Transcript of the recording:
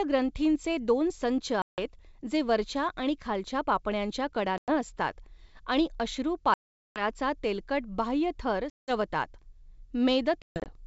ग्रंथींचे दोन संच आहेत जे वरच्या आणि खालच्या पापण्यांच्या कडांना असतात आणि अश्रू पातळथराचा तेलकट बाह्य थर स्रवतात, मेद थर.